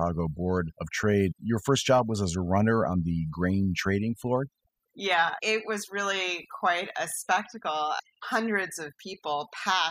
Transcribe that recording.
Chicago Board of Trade. Your first job was as a runner on the grain trading floor. Yeah, it was really quite a spectacle. Hundreds of people packed